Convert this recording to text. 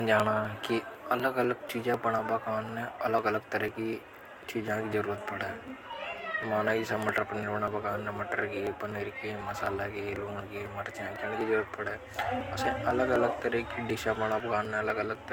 जाना कि अलग अलग चीज़े बनाबा कान ने अलग अलग तरह की। चीज़ां की जरूरत पड़ा है माना इसे मटर पनीर बना पकाना मटर की पनीर की मसाला की लून की मरचां की जरूरत पड़ा है। अलग तरह की डीशा बना पकाना, अलग